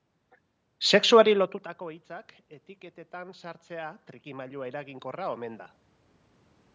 Sexuari lotutako hitzak etiketetan sartzea trikimailu eraginkorra omen da.